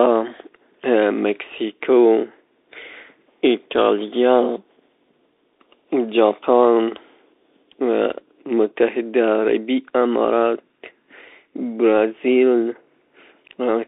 مکسیکو، ایټالیا، جاپان، متحده عربي امارات، برازیل